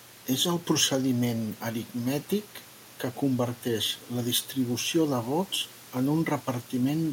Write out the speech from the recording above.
És el procediment aritmètic que converteix la distribució de vots en un repartiment